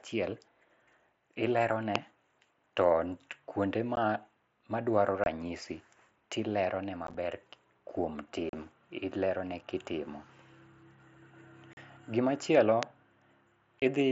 kachiel, ilerone to kuonde ma dwaro ranyisi tilerone maber kuom tim ilerone kitimo. Gimachielo